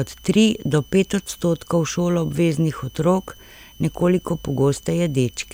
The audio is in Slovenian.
od tri do pet odstotkov šoloobveznih otrok, nekoliko pogosteje dečke.